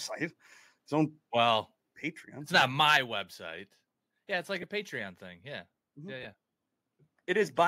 his own well Patreon. It's not my website. Yeah, it's like a Patreon thing. Yeah, mm-hmm. yeah, yeah. It is